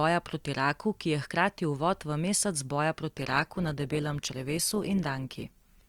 boja proti raku, ki je hkrati uvod v mesec boja proti raku na debelem črevesu in danki.